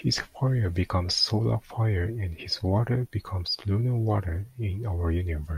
His Fire becomes Solar fire and his Water becomes Lunar water in our universe.